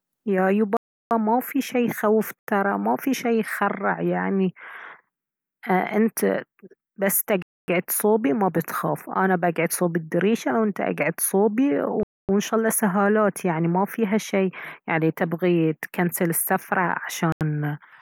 يا يوبا ما في شي يخوف ترى ما في شي يخرع يعني ايه انت بس تقعد صوبي ما بتخاف انا بقعد صوب الدريشة وانت اقعد صوبي وان شاء الله سهالات يعني ما فيها شي يعني تبغي تكنسل السفرة عشان